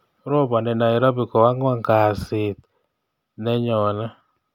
Ropani nairobi ko angwan kasit nenyone